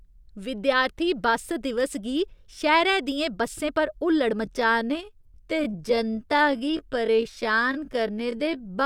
विद्यार्थी बस्स दिवस गी शैह्रै दियें बस्सें पर हुल्लड़ मचाने ते जनता गी परेशान करने दे